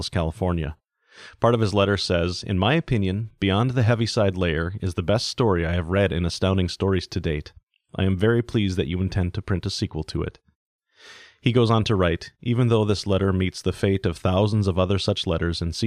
California. Part of his letter says, In my opinion, Beyond the Heaviside Layer is the best story I have read in Astounding Stories to date. I am very pleased that you intend to print a sequel to it. He goes on to write Even though this letter meets the fate of thousands of other such letters and